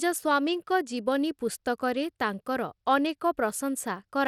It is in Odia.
ସ୍ୱାମୀଙ୍କ ଜୀବନୀ ପୁସ୍ତକରେ, ତାଙ୍କର ଅନେକ ପ୍ରଶଂସା